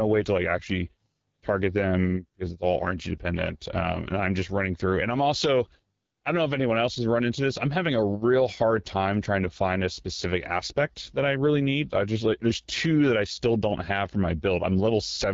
way to like actually target them because it's all RNG dependent. Um, and I'm just running through, and I'm also I don't know if anyone else has run into this. I'm having a real hard time trying to find a specific aspect that I really need. I just like there's two that I still don't have for my build. I'm level 70.